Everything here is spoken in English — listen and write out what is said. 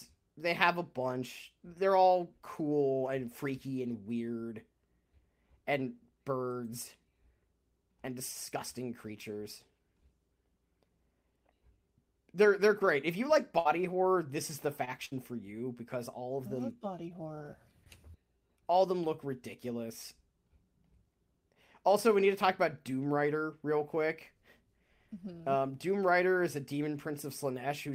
They have a bunch. They're all cool and freaky and weird, and birds, and disgusting creatures. They're they're great. If you like body horror, this is the faction for you because all of them body horror. All of them look ridiculous. Also, we need to talk about Doom Rider real quick. Mm-hmm. Um, Doom Rider is a demon prince of Slaanesh who's